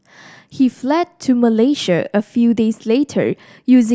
he fled to Malaysia a few days later using